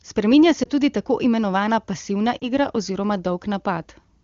Spreminja se tudi takoimenovana pasivna igra oziroma dolg napad.